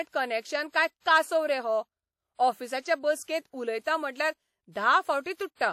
Connection काय कासोव रे हो! ऑफिसाचे बसकेंत उलयता म्हटल्यार धा फावटीं तुट्टा.